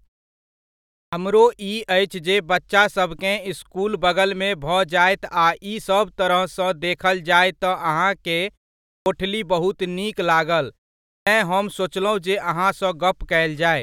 हमरो ई अछि जे बच्चा सभकेँ इसकुल बगलमे भऽ जायत आ ई सब तरहसंँ देखल जाय तऽ अहाँकेँ कोठली बहुत नीक लागल तेँ हम सोचलहुँ जे अहाँसंँ गप कयल जाय।